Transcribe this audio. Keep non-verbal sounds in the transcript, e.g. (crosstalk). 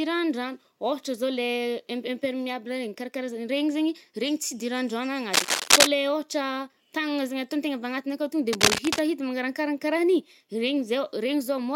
tsidiran-drano. Ôhatra le imp-imperméable regny, kar-karahazan-dregny zaigny i, regny tsidiran-drano agnatiny. Fô le ôhatra (hesitation) tanana zaigny atôn-tegna avy anatiny akà to de mbôla hitahita magnarankaragny karahany ,regny zao regny zao